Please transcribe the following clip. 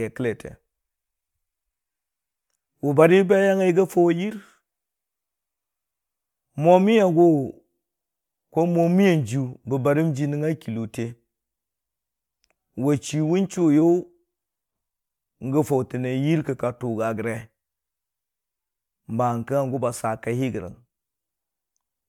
kəllete wʊ bari ba yangnga yɨgiira faʊwe yiir, mʊmi a gʊ mʊmi a jiyʊ bə barəm ji nəngnga kəllote wʊ chii wʊn chəwiyʊ ba faʊtəne yiir ki ka tʊga gəri ba ngə kə hangʊ ba swa kai hi gərəng